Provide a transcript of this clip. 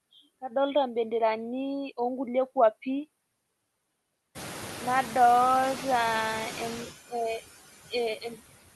kadoolta ibenderani oo nkulie kuapi, nadoolta